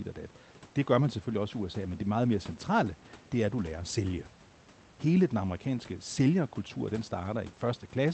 og dat. Det gør man selvfølgelig også i USA, men det meget mere centrale, det er, at du lærer at sælge. Hele den amerikanske sælgerkultur, den starter i første klasse.